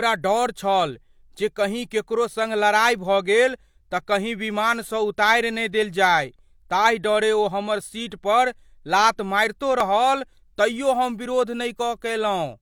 डर छल जे कहीँ केकरो सङ्ग लड़ाइ भऽ गेल तँ कहीं विमानसँ उतारि ने देल जाय, ताहि डरें ओ हमर सीट पर लात मारितो रहल तैयो हम विरोध नहि कएलहुँ।